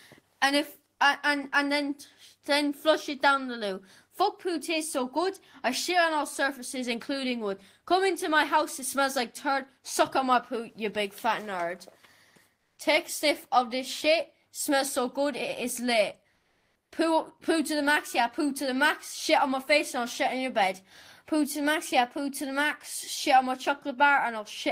and if and and, and then then flush it down the loo. Fuck poo tastes so good. I shit on all surfaces, including wood. Come into my house, it smells like turd. Suck on my poo, you big fat nerd. Take a sniff of this shit. Smells so good, it is lit. Poo, poo to the max, yeah, poo to the max. Shit on my face and I'll shit on your bed. Poo to the max, yeah, poo to the max. Shit on my chocolate bar and I'll shit